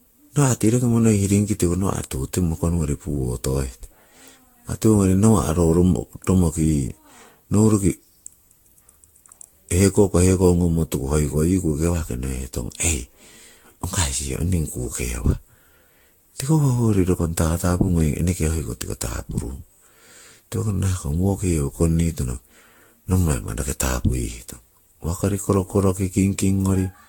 Nawa' tii roki monohi rinkitu nawa tututimo oh koh nowori puhotohekon, impa tiwongori ro nawa' romoki yii nouruki hekoko hekowo ngommotuku hoiki riku nawa'ko no'he tong onkai sihe on ningii kukewah, tiko hoyori rokon tatapu ngoying, impah hoiko tiko tapurung tihoko nahkong woki yewo konniton nommai manni roki tapuiheton, uwakori, korokorokori, kingkingori,